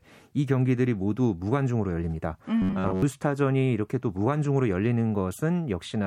이 경기들이 모두 무관중으로 열립니다. 음. 아, 올스타전이 이렇게 또 무관중으로 열리는 것은 역시나